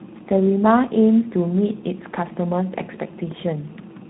Sterimar aims to meet its customers' expectations